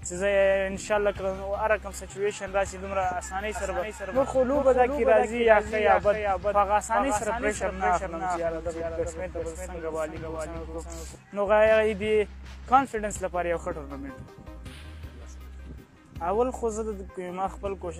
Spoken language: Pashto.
چې زه ان شاء الله کله اره کوم سچويشن راشي دومره اساني سره به نور خو لوبه دا کې راځي یا ښه یا بد خو هغه اساني سره پریشر نه اخلم چې یاره دغه بیټسمین ته به څنګه بالینګ کو څنګه کو نو هغه دې کانفیډنس لپاره یو ښه ټورنمنټ اول خو زه د ما خپل کوشش